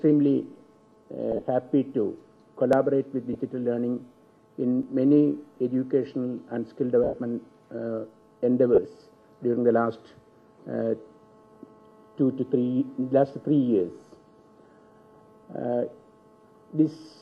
extremely uh, happy to collaborate with digital learning in many educational and skill development uh, endeavors during the last uh, two to three last three years. Uh, this